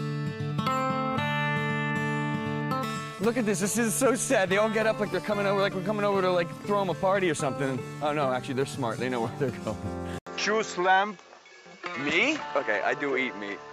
Look at this, this is so sad. They all get up like they're coming over, like we're coming over to like throw them a party or something. Oh no, actually they're smart, they know where they're going. Choose lamb. Me? Okay, I do eat meat.